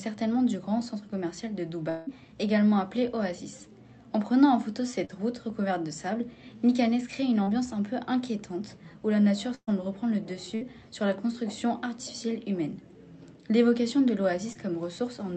certainement du grand centre commercial de Dubaï, également appelé oasis. En prenant en photo cette route recouverte de sable, Nikanes crée une ambiance un peu inquiétante où la nature semble reprendre le dessus sur la construction artificielle humaine. L'évocation de l'oasis comme ressource en